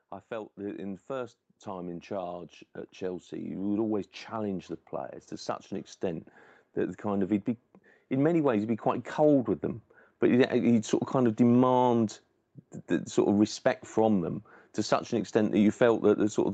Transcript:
I felt that in the first time in charge at Chelsea, he would always challenge the players to such an extent that the kind of he'd be in many ways, he'd be quite cold with them, but he'd, uh, sort of kind of demand the, the, sort of respect from them to such an extent that you felt that the sort of